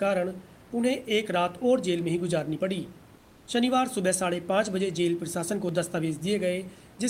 कारण उन्हें एक रात और जेल में ही गुजारनी पड़ी शनिवार सुबह साढ़े पाँच बजे जेल प्रशासन को दस्तावेज दिए गए